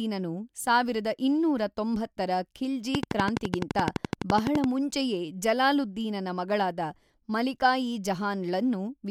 ೧೨೯೦ರ ಖಿಲ್ಜಿ ಕ್ರಾಂತಿಗಿಂತ ಬಹಳ ಮುಂಚೆಯೇ ಜಲಾಲುದ್ದೀನನ ಮಗಳಾದ ಮಲಿಕಾ-ಇ-ಜಹಾನ್‌ಳನ್ನು